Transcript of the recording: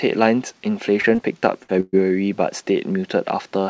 headlines inflation picked up February but stayed muted after